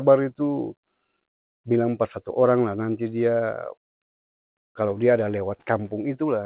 itu bilang par satu orang la nanti dia kalo dia ada lewat kampung itu la